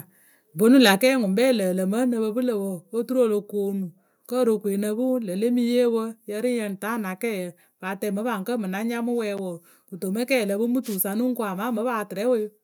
vonu lä kɛɛ ŋwǝ ŋkpɛ lǝǝ lǝmǝ wǝ́ ŋ nǝ pǝ pɨ lǝ̈ wǝǝ oturu o lo koonu ŋwǝ. Kǝ́ worokoe ŋ nǝ pɨ wǝ ŋlǝ le mɨ yee wǝǝ yǝ ri yǝ ŋ taa na kɛɛyǝ paa tɛŋ ŋmǝ paa kǝ́ ŋ́ nya mǝ wɛ wǝǝ kɨto mǝ kɛɛ lǝ pɨ mǝ tuwǝ sa ŋ́ nǝŋ kuŋ amaa ŋmǝ paa tɨrɛ we